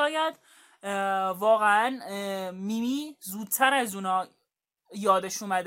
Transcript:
شاید واقعا میمی زودتر از اونا یادش اومده